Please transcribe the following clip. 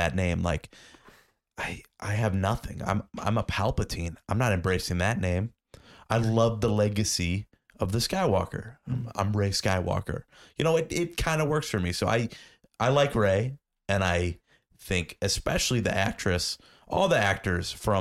that name. Like I I have nothing. I'm I'm a Palpatine. I'm not embracing that name. I love the legacy of the Skywalker. I'm, mm. I'm Rey Skywalker. You know, it it kind of works for me. So I I like Rey and I think especially the actress all the actors from